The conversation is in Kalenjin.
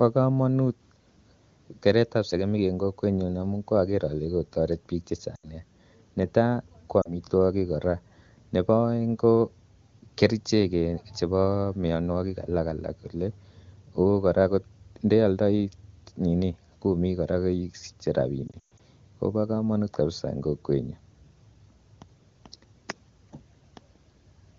Bokomonut kereetab sekemik en kokwenyun amun koroker olee kotoret biik chechang nea, netaa ko amitwokik kora, nebo oeng ko kerichek chebo mionwokik alak tukul, ak ko kora ko ndealdoii ninii kumik kora isiche rabinik, kobokomonut kabisaa en kokwenyon.